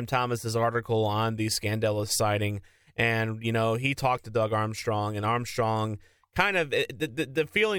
Thomas's article on the Scandella sighting, and you know he talked to Doug Armstrong, and Armstrong kind of the the, the feeling